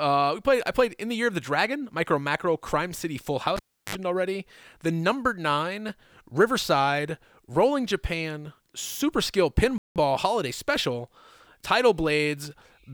Uh, we played. I played in the Year of the Dragon, Micro Macro, Crime City, Full House. mentioned already. The Number Nine, Riverside, Rolling Japan, Super Skill Pinball Holiday Special, Tidal Blades,